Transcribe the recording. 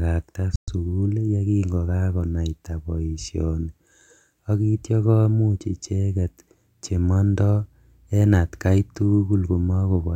kobakakta icheget sugul yelikokakonaita boisioni ,ak itio konam icheget chemondo en akaitugul